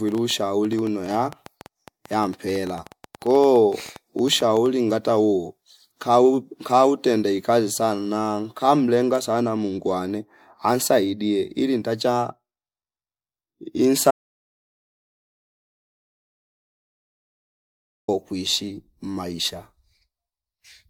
ushauri uno ya yampela koo ushauri ngata uu kau- kautende ikazi sana kamlenga sana Mungu wane ansaidie ili ntacha insake kuishi maisha